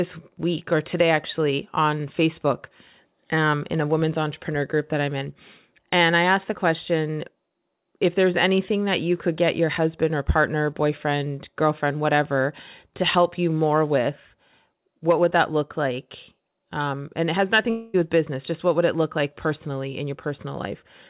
this week or today actually on Facebook um, in a women's entrepreneur group that I'm in. And I asked the question, if there's anything that you could get your husband or partner, boyfriend, girlfriend, whatever, to help you more with, what would that look like? Um, and it has nothing with business, just what would it look like personally in your personal life?